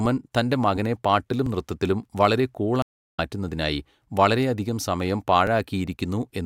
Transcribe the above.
സുമൻ തന്റെ മകനെ പാട്ടിലും നൃത്തത്തിലും വളരെ കൂൾ മാറ്റുന്നതിനായി വളരെയധികം സമയം പാഴാക്കിയിരിക്കുന്നു